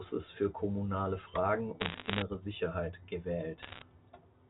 für Kommunale Fragen und Innere Sicherheit" gewählt.